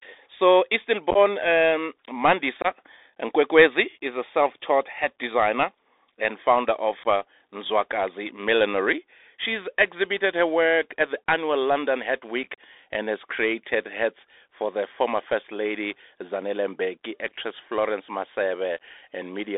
So Eastern-born um, Mandisa Nkwenkwezi is a self-taught hat designer and founder of uh, Nzwakazi Millinery. She's exhibited her work at the annual London Hat Week and has created hats for the former First Lady Zanele Mbeki, actress Florence Masebe, and media